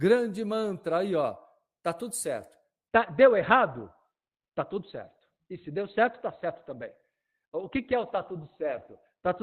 Grande mantra aí, ó. Tá tudo certo. Tá, deu errado? Tá tudo certo. E se deu certo, tá certo também. O que, que é o tá tudo certo? Tá tudo